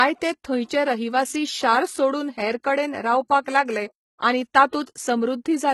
जायते थंयचे रहिवासी शार सोडून हेरकडेन रावपाक लागले आनी तातूंत समृध्दी जाली.